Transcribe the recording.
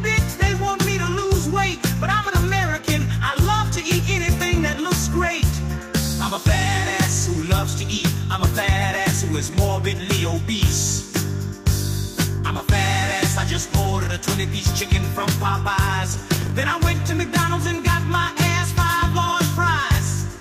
bit, they want me to lose weight. But I'm an American, I love to eat anything that looks great. I'm a fat ass who loves to eat. I'm a fat ass who is morbidly obese. I'm a fat ass, I just ordered a 20 piece chicken from Popeyes. Then I went to McDonald's and got my ass five large fries.